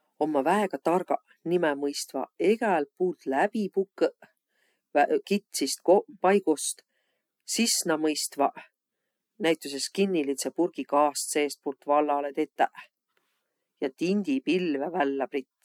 ommaq väega targaq. Nimäq mõistvaq egält puult läbi pukõq kitsist paigust. Sis nä mõistvaq näütüses kinnilidsõ purgi kaast seestpuult vallalõ tetäq ja tindipilve vällä pritsiq.